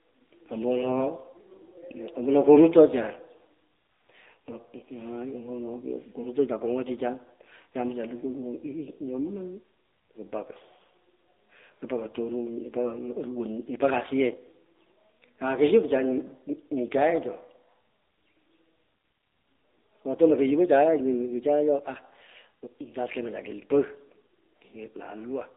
Ombo wolo, ombowolo kurutoychan, aai, ombowolo kurutoychan, kyamcha lokoy nyu, nyoman kupak mpaka torowon mpaka asiyech. Akeyup cha chaecho, nyo tomo keyupo cha yee nyu chai oo, kepecha kelut pogh, keyit lalwa,